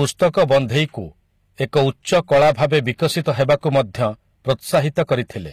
ପୁସ୍ତକ ବନ୍ଧେଇକୁ ଏକ ଉଚ୍ଚ କଳା ଭାବେ ବିକଶିତ ହେବାକୁ ମଧ୍ୟ ପ୍ରୋତ୍ସାହିତ କରିଥିଲେ ।